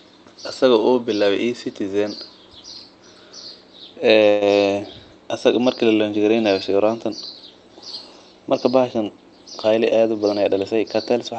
isaga bilaabe ecitizan bahashan qayli badan ayeey daliso dad tuuga